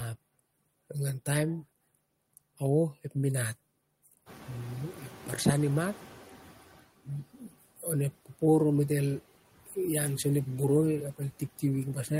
ap ningan taim ao ep mon at ep bousau i mat popor mit el ian sen ep boroi ap el tik basa ep week